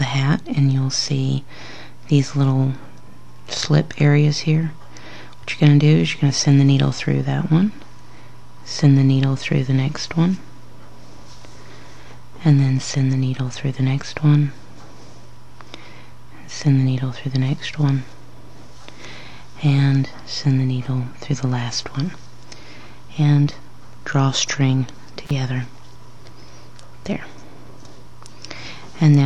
the hat and you'll see these little slip areas here what you're going to do is you're going to send the needle through that one send the needle through the next one and then send the needle through the next one send the needle through the next one and send the needle through the last one and draw string together there and now